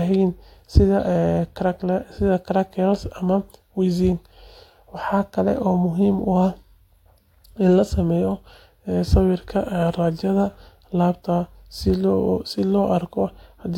ahayn sida crackles ama wheezing. Waxaa kale oo muhiim ah in la sameeyo sawirka raajada laabta si loo arko hadii